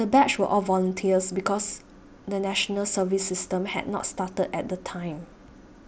batch were all volunteers because the National Service system had not started at the time